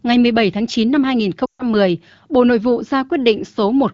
Ngày 17 tháng 9 năm 2010, Bộ Nội vụ ra quyết định số